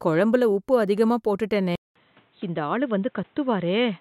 குழம்புல உப்பு அதிகமா போட்டுட்டேனே இந்த ஆளு வந்து கத்துவாரே!